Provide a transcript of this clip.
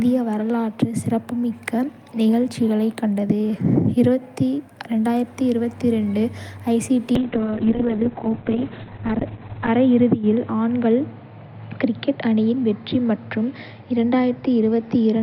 இந்தியா வரலாற்றுச் சிறப்புமிக்க நிகழ்ச்சிகளைக் கண்டது ஐசிசி டி20 உலகக் கோப்பை அரையிறுதியில் ஆண்கள் கிரிக்கெட் அணியின் வெற்றி மற்றும் 2022ம்